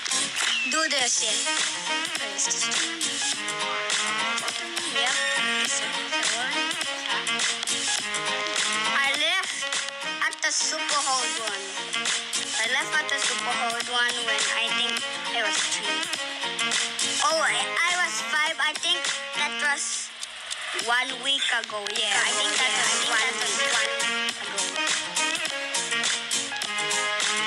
do this. Here. super hard one. I left out the super hard one when I think I was three. Oh, I was five. I think that was one week ago. Yeah, I think that was one week ago.